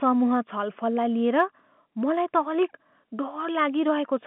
समूह छलफललाई लिएर मलाई त अलिक डर लागिरहेको